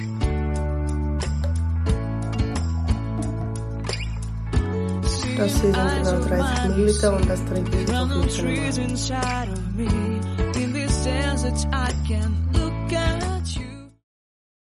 genau 30 Milliliter und das trinke ich einfach mit Zinnamon.